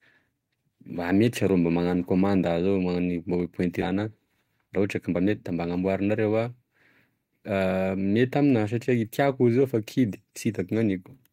mba mety arô mba magnano kômandy a zao ame pointure anah raha ohatry ka mba mety mba anamboarinareo a mety amina satria i tiako izy io fa kidy sitako gn'haniko.